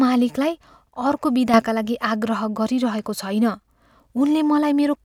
मालिकलाई अर्को बिदाका लागि आग्रह गरिरहेको छैन। उनले मलाई मेरो